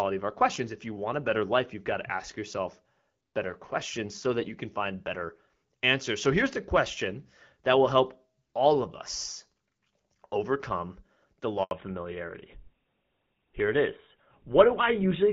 of our questions. If you want a better life, you've got to ask yourself better questions so that you can find better answers. So here's the question that will help all of us overcome the law of familiarity. Here it is What do I usually